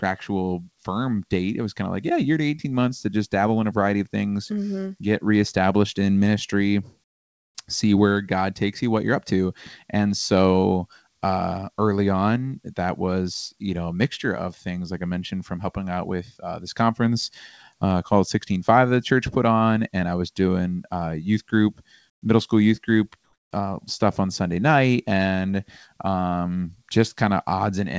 contractual firm date. It was kind of like, yeah, year to 18 months to just dabble in a variety of things, mm-hmm. get reestablished in ministry, see where God takes you, what you're up to. And so uh, early on that was you know a mixture of things like i mentioned from helping out with uh, this conference uh, called 165 that the church put on and i was doing uh, youth group middle school youth group uh, stuff on sunday night and um, just kind of odds and